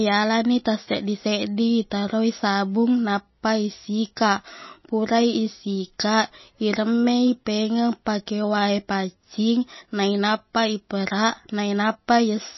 iyalani tasseddi-seddi taroi sabung nappa isikaq purai isikaq iremmei pemeng pake wae paccing nainappa iperaq nainappa iyessoi